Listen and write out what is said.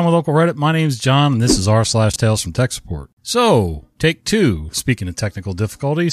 with Uncle Reddit. My name is John, and this is r slash Tales from Tech Support. So, take two. Speaking of technical difficulties,